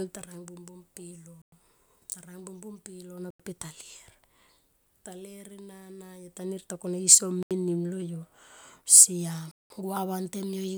ena ta rang bum pilo. ta rang bum bum pilo na pe ta ler. ta ler ena na yo. Siam sua vantem yo